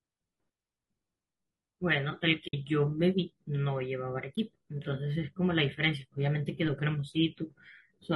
Bueno, el que yo me vi no llevaba equipo. Entonces es como la diferencia. Obviamente quedó cremosito,